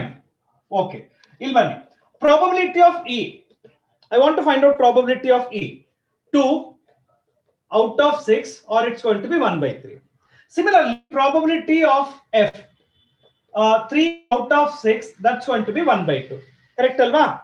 fine. Okay. Ilmani, probability of E. I want to find out probability of E. 2 out of 6 or it's going to be 1 by 3. Similarly, probability of F. Uh, 3 out of 6, that's going to be 1 by 2. Correct, Alva?